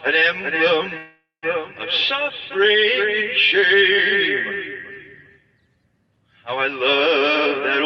an emblem of suffering shame. How I love that